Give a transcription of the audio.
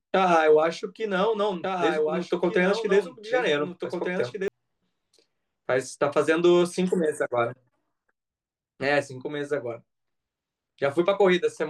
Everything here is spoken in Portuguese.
Ah, eu acho que não, não. Desde, o- não tô com treino, acho que desde o de janeiro, faz pouco tempo. Faz, tá fazendo cinco meses agora. É, cinco meses agora. Já fui pra corrida, essa semana